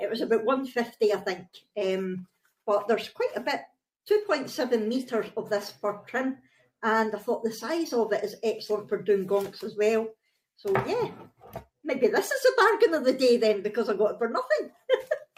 It was about 150, I think. Um, but there's quite a bit, 2.7 metres of this fur trim, and I thought the size of it is excellent for doing gonks as well. So yeah, Maybe this is the bargain of the day then because I got it for nothing.